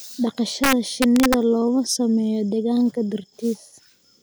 dhaqashada shinnida looma sameeyo deegaanka dartiis.